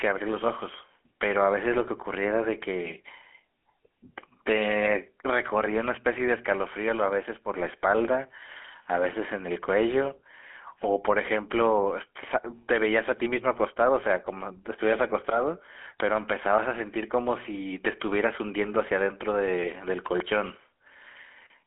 que abrí los ojos. Pero a veces lo que ocurría era de que te recorría una especie de escalofrío, a veces por la espalda, a veces en el cuello, o por ejemplo, sa- te veías a ti mismo acostado, o sea, como te estuvieras acostado, pero empezabas a sentir como si te estuvieras hundiendo hacia adentro de- del colchón.